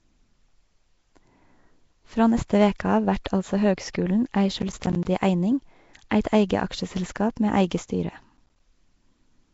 Frå neste veke av vert altså høgskulen ei sjølvstendig eining, eit eige aksjeselskap med eige styre.